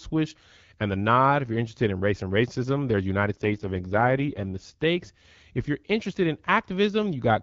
Switch and The Nod. If you're interested in race and racism, there's United States of Anxiety and The Stakes. If you're interested in activism, you got